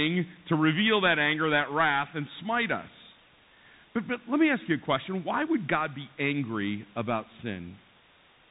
to reveal that anger, that wrath, and smite us. But, but let me ask you a question why would God be angry about sin?